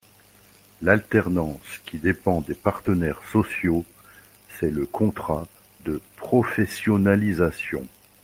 L’alternance qui dépend des partenaires sociaux, c’est le contrat de professionnalisation.